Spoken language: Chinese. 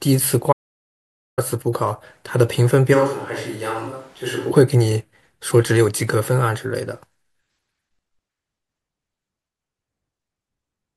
第一次挂二次补考，它的评分标准还是一样的，就是不会给你说只有及格分啊之类的。